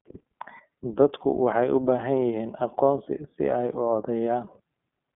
Dadku waxay u baahan yihiin aqoonsi si ay u codeeyaan.